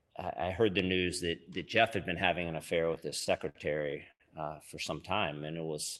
I heard the news that, that Jeff had been having an affair with his secretary uh, for some time, and it was